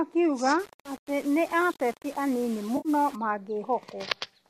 akiuga atĩ nĩ ateti anini mũno mangĩĩhokwo.